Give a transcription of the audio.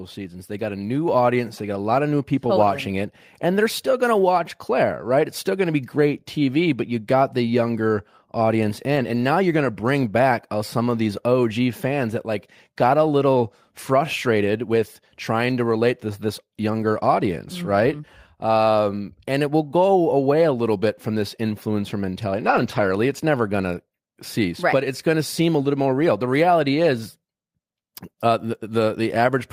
of seasons. They got a new audience, they got a lot of new people totally. watching it, and they're still going to watch Claire, right? It's still going to be great TV, but you got the younger audience in. And now you're going to bring back uh, some of these OG fans that like got a little frustrated with trying to relate to this, this younger audience, mm-hmm. right? Um, and it will go away a little bit from this influencer mentality. Not entirely, it's never going to cease, right. but it's going to seem a little more real. The reality is, uh, the, the, the average